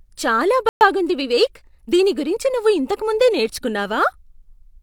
చాలా బాగుంది వివేక్! దీని గురించి నువ్వు ఇంతకు ముందే నేర్చుకున్నావా?